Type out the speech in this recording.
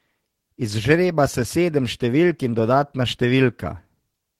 Izžreba se sedem številk in dodatna številka.